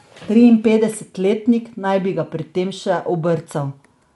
Triinpetdesetletnik naj bi ga pri tem še obrcal.